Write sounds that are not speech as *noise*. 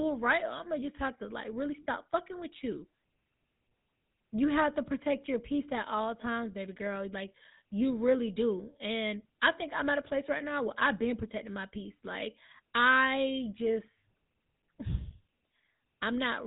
move right, or I'm gonna just have to like really stop fucking with you. You have to protect your peace at all times, baby girl. Like you really do. And I think I'm at a place right now where I've been protecting my peace. Like I just *sighs* I'm not